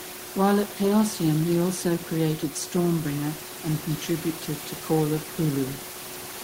While at Chaosium he also created "Stormbringer", and contributed to "Call of Cthulhu".